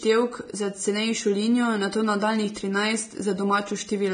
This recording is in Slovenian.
števk za cenejšo linijo, nato nadaljnjih trinajst za domačo